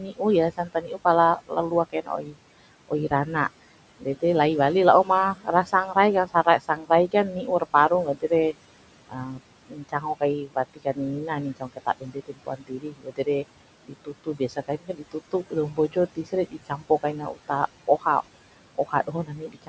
ni'u ya santa ni'u pala la lua kain oi oi rana ndede lai wali la'o ma ra sangrai kai sarae sangraikan ni'u raparu nggo ede re ncango kai wati kani mina ni ncango kai tab'e ndede mpoa ntiri nggo ede re di tutu biasa kain ka di tutup dou mbojo tis re di campo kaina uta oha oha doho nani di